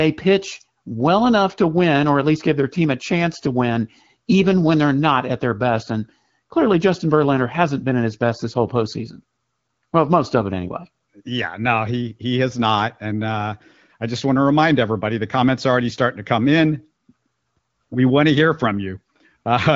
pitch well enough to win or at least give their team a chance to win, even when they're not at their best. And clearly, Justin Verlander hasn't been at his best this whole postseason. Well, most of it anyway. Yeah, no, he he has not. And uh, I just want to remind everybody the comments are already starting to come in. We want to hear from you. Uh,